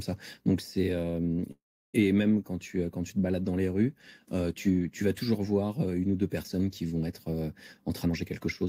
ça. Donc c'est et même quand tu quand tu te balades dans les rues, tu, tu vas toujours voir une ou deux personnes qui vont être en train de manger quelque chose